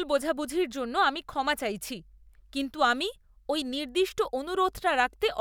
বোঝাবুঝির জন্য আমি ক্ষমা চাইছি, কিন্তু আমি ওই নির্দিষ্ট অনুরোধটা রাখতে